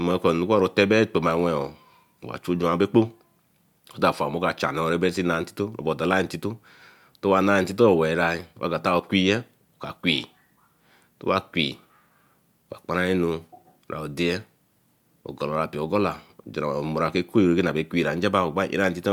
omoko tebo kpobaimo uwa chu see nay intisto, tinwa naye intito werah eka bo nton abore quiye oka qui yoba qui okaparan anu gowe deey ogalaru pee ogala gwen ke qui injaba era